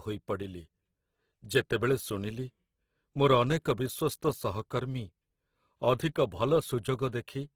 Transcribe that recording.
ହୋଇପଡ଼ିଲି, ଯେତେବେଳେ ଶୁଣିଲି ମୋର ଅନେକ ବିଶ୍ୱସ୍ତ ସହକର୍ମୀ ଅଧିକ ଭଲ ସୁଯୋଗ ଦେଖି